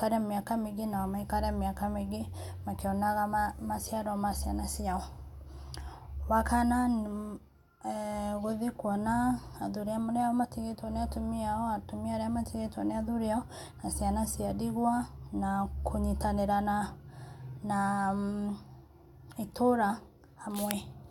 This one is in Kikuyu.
mĩaka mĩingĩ nao maikare mĩaka mĩingĩ makĩonaga maciaro ma ciana ciao. Wakana, guthiĩ kũona athũri arĩa matigĩtwo nĩ atumia ao, atumia arĩa matigĩtwo nĩ athuri ao na ciana cia ndigwa, na kũnyitanĩra na, itũra hamwe.